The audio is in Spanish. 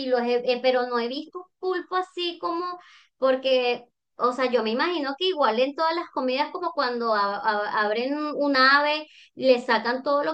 los he- eh, pero no he visto pulpo así como, porque, o sea, yo me imagino que igual en todas las comidas, como cuando a- a- abren un un ave, le sacan todo lo